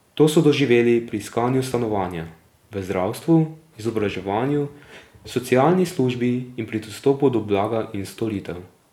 To so doživeli pri iskanju stanovanja, v zdravstvu, izobraževanju, socialni službi in pri dostopu do blaga in storitev.